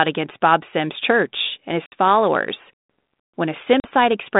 against Bob Sims' church and his followers. When a Simsite expressed